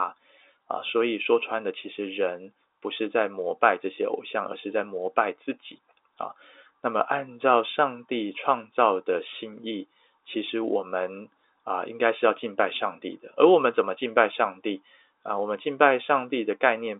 啊，所以说穿了，其实人不是在膜拜这些偶像，而是在膜拜自己啊。那么按照上帝创造的心意，其实我们啊，应该是要敬拜上帝的。而我们怎么敬拜上帝啊？我们敬拜上帝的概念